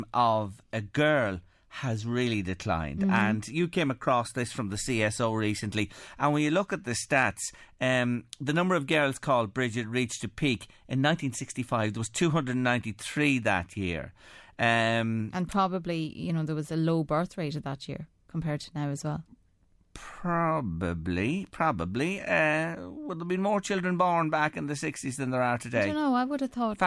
of a girl, has really declined. Mm-hmm. And you came across this from the CSO recently. And when you look at the stats, um, the number of girls called Bridget reached a peak in 1965. There was 293 that year. Um, and probably, you know, there was a low birth rate of that year compared to now as well. Probably, probably. Uh, would there be more children born back in the 60s than there are today? I don't know. I would have thought